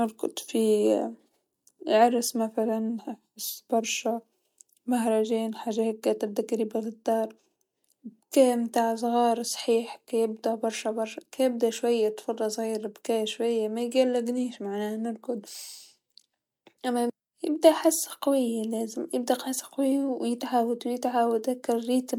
نرقد في عرس مثلا حس برشا مهرجان حاجه هيكا تبدا قريبا مالدار، بكى نتع صغار صحيح كيبدا برشا برشا، كيبدا شويا طفل صغير شويا ميقلقنيش معناه نرقد، أما يبدا حس قوي لازم، يبدا حس قوي و يتعاود و يتعاود هاكا إيقاع